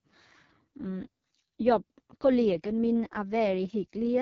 jobb Kollegene mine er veldig hyggelige.